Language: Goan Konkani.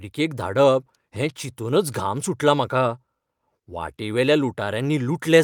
आफ्रिकेक धाडप हें चिंतूनच घाम सुटला म्हाका. वाटेवेल्या लुटाऱ्यांनी लुटले